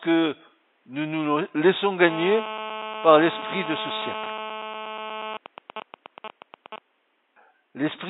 que nous nous laissons gagner par l'esprit de ce siècle. L'esprit